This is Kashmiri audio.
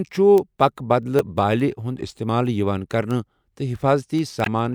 چھُ پک بدلہٕ بالہِ ہُنٛد استعمال یِوان کرنہٕ، تہٕ حفاظٔتی سامان